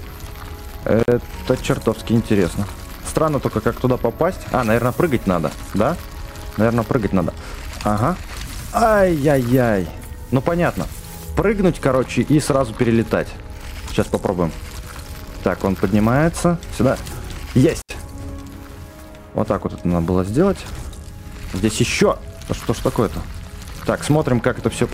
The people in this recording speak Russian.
Это чертовски интересно. Странно только, как туда попасть. А, наверное, прыгать надо, да? Наверное, прыгать надо. Ага, Ай-яй-яй. Ну понятно. Прыгнуть, короче, и сразу перелетать. Сейчас попробуем. Так, он поднимается. Сюда. Есть. Вот так вот это надо было сделать. Здесь еще. Что ж такое-то? Так, смотрим, как это все